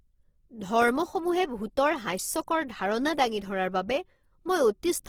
ধৰ্মসমূহে ভূতৰ হাস্যকৰ ধাৰণা দাঙি ধৰাৰ বাবে মই অতিষ্ঠ